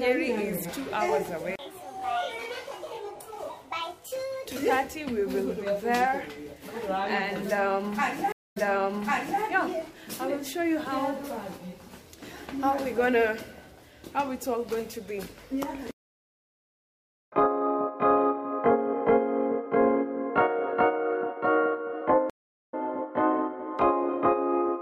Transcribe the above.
Nyeri is two hours away. Party, we will be there and um, yeah, I will show you how how we're gonna how it's all going to be.